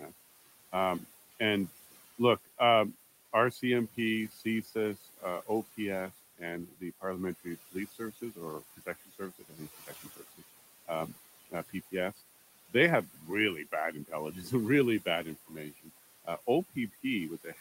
that um, and look um, rcmp csis uh, ops and the parliamentary police services or protection services i think it's protection services um, uh, PPS, they have really bad intelligence and really bad information. Uh, OPP with the